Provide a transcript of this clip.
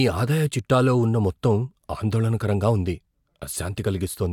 ఆదాయ చిట్టాలో ఉన్న మొత్తం ఆందోళనకరంగా ఉంది, అశాంతి కలిగిస్తోంది.